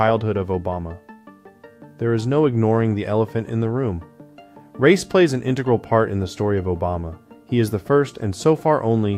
childhood of Obama. There is no ignoring the elephant in the room. Race plays an integral part in the story of Obama. He is the first and so far only